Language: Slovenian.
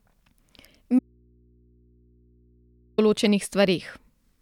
določenih stvareh.